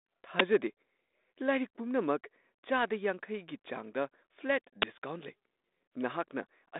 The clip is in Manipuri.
ꯊꯥꯖꯗꯦ ! ꯂꯥꯏꯔꯤꯛ ꯄꯨꯝꯅꯃꯛ ꯆꯥꯗ ꯌꯥꯡꯈꯩꯒꯤ ꯆꯥꯡꯗ ꯐ꯭ꯂꯦꯠ ꯗꯤꯁꯀꯥꯎꯟꯠ ꯂꯩ ꯫ ꯅꯍꯥꯛꯅ